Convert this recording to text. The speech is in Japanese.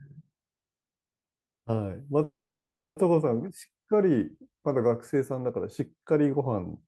はい。松岡さん、しっかり、まだ学生さんだから、しっかりご飯